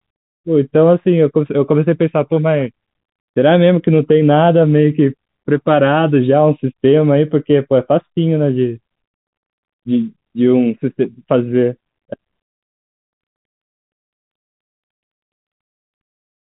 Pô, Então, assim, eu come- eu comecei a pensar, pô, mas será mesmo que não tem nada meio que preparado já, um sistema aí? Porque, pô, é facinho, né, de, de um sistema fazer,